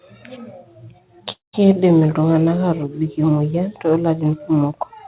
Kindim iltunganaa atobiki emoyian tolarin kumok.